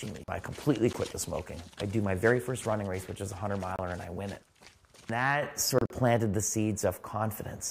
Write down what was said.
me, I completely quit the smoking. I do my very first running race, which is a 100 miler, and I win it. That sort of planted the seeds of confidence